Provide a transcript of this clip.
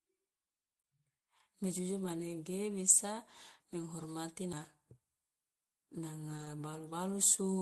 me jujur manege bisa menghormati nanga nanga balu balusu,